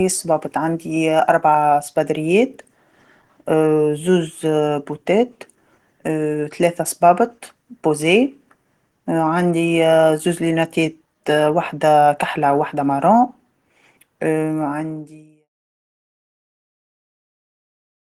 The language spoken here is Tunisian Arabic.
الصبابط عندي أربع سبادريات زوز بوتات، تلاثه صبابط مستقرين، وعندي زوز لينافات وحده كحله ووحده بنيه، عندي شناو- زوز شابوات